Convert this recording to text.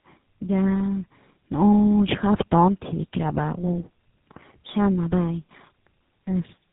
ya no jabtonti grabau shana bey este